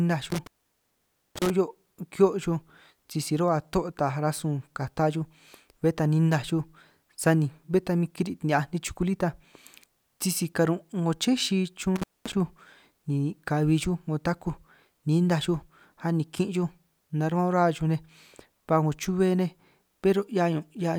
ninaj xuj 'hio' kihio' xuj, sisi ruhua ato' taaj rasun kata xuj bé ta ninaj xuj sani bé ta min kiri' ni'hiaj nej chuku lí ta sisi karun' 'ngo ché xi chun xuj, ni kabi chuj 'ngo takuj ninaj xuj a nikin xuj naranj ruhua xuj nej ba 'ngo chu'be nej bé run' 'hia ñun' 'hia